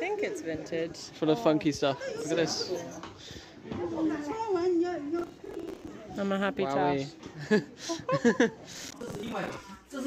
think it's vintage. full of funky stuff. Look at this. I'm a happy Wowie.